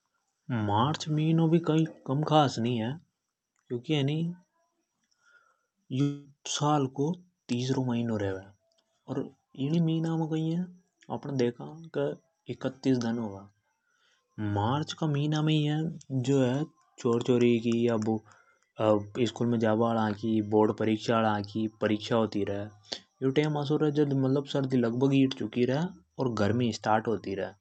मार्च मिन्यो भी है नि कई कम खास नि है। यो साल को तीसरो महीना रेवे। इमे इक तीस दन रेवे। ई मि न्या मे जो है स्कूल में जो है बोर्ड परीक्षा की परीक्षा होती रे। सर्दी भी हीठ बा हाली रे और गर्मी स्टार्ट